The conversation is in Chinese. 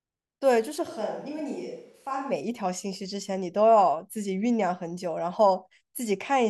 对，就是很，因为你发每一条信息之前，你都要自己酝酿很久，然后自己看一